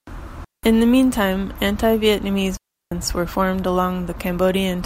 In the meantime, anti-Vietnamese movements were formed along the Cambodian-Thai